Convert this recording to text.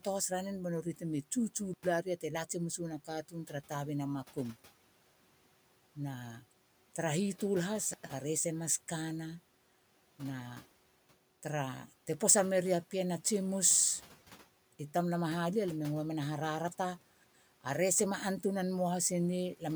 kato has ranen ba nori te mi tsutsu lari teka la tsimus wana katun tara tana makum na tara hitul has a rese mas kana na tara te posa meria a pien a tsimus i tamlam a halia. lam e nguemen a harharata. a rese ma antunan muahas noe. lam